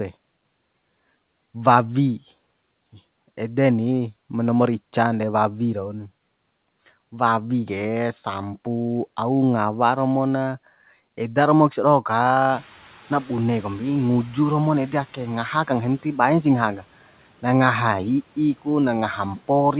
re wawi ede ni ma nomor ican de wawi rauni wawi ke sampu au ngawa romo na eda romok sia doho ka na bune kombi nguju romon ede ake ngaha ka nggahim ti baen sih ngaha ka na ngaha hi'i ku na ngaha mpori